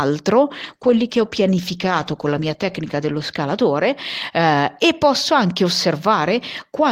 l'altro, quelli che ho pianificato con la mia tecnica dello scalatore eh, e posso anche osservare osservare quanto